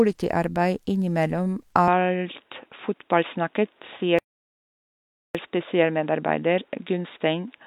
politiarbeid innimellom alt fotballsnakket, sier spesialmedarbeider Gunnstein Kallhovd.